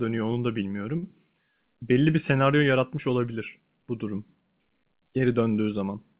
dönüyor onu da bilmiyorum. Belli bir senaryo yaratmış olabilir bu durum geri döndüğü zaman.